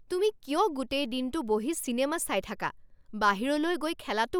তুমি কিয় গোটেই দিনটো বহি চিনেমা চাই থাকা? বাহিৰলৈ গৈ খেলাটো